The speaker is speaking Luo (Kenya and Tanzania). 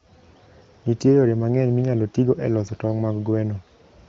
Nitie yore mang'eny minyalo tigo e loso tong' mag gwen.